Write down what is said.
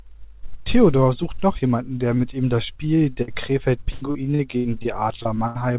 Theodor sucht noch jemanden, der mit ihm das Spiel der Krefeld Pinguine gegen die Adler Mannheim